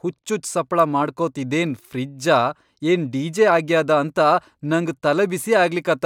ಹುಚ್ಚುಚ್ಚ್ ಸಪ್ಪಳಾ ಮಾಡ್ಕೋತ್ ಇದೇನ್ ಫ್ರಿಜ್ಜಾ ಏನ್ ಡಿ.ಜೆ. ಆಗ್ಯಾದಾ ಅಂತ ನಂಗ್ ತಲಿಬಿಸಿ ಆಗ್ಲಿಕತ್ತದ!